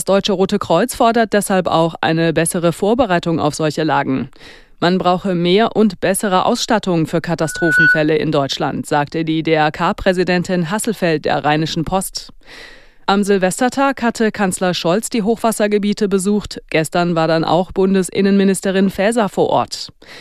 Deutsche Rote Kreuz fordert deshalb auch eine bessere Vorbereitung auf solche Lagen. Man brauche mehr und bessere Ausstattung für Katastrophenfälle in Deutschland, sagte die DRK-Präsidentin Hasselfeld der Rheinischen Post. Am Silvestertag hatte Kanzler Scholz die Hochwassergebiete besucht. Gestern war dann auch Bundesinnenministerin Faeser vor Ort.